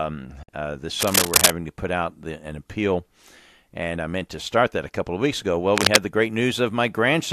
um, uh, this summer we're having to put out the, an appeal. And I meant to start that a couple of weeks ago. Well, we had the great news of my grandson